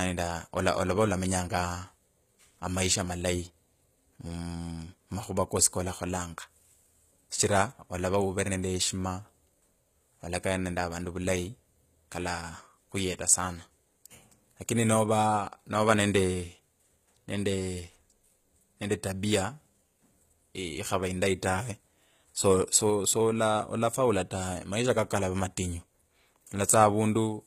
nende aaa ala olavaa alamenyaga a maisha malayi mmmh mumakhuva kasi kolakholanga shichira olava uvere nende heshima, olalakanyanga nende avandu vulayi, kala kalakhuyeta sana. Lakini nova nende nende tabia ikhava indai ta so- sola solafaulu tawe, maisha kaku kalava matinyu olola tsa avandu